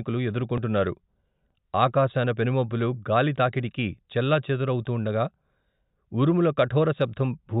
సైనికులు ఎదుర్కొంటున్నారు, ఆకాశాన పెనుమబ్బులు, గాలి తాకిడికు, చెల్లా చెదరవుతూండగా, ఉరుముల కఠోర శబ్దం,